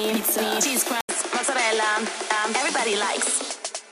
pizza, cheese crust, mozzarella. Um, everybody likes